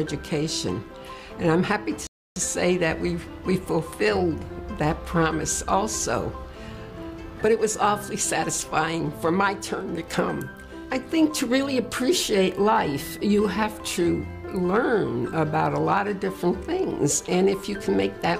education. And I'm happy to say that we we fulfilled that promise also. But it was awfully satisfying for my turn to come. I think to really appreciate life, you have to learn about a lot of different things. And if you can make that